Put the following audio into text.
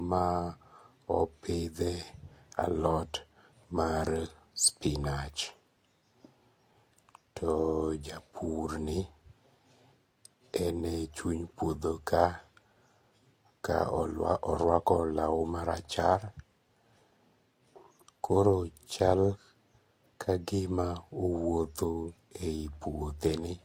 ma opithe alot mar spinach, too japurni enie chung' puotho ka, ka oruako lawu marachar, koro chal kagima owuotho e yi puotheni